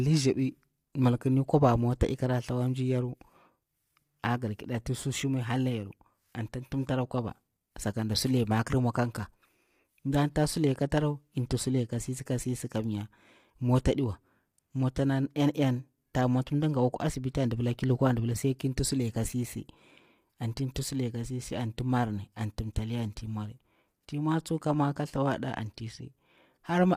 nzabi, tak ni ƙwaba mota tira thlawari su hara a yaru, sakaɗa sule makir mwa ka kala, anti tima sule ka sisi ka sisi kam nya mota a ɗiwa, motar nn ta mwanti mdi gawa akwa asibiti an di pila ki lukwa andi pila sai ki ti sule ka sisi, anti tsu marni tan timtali, a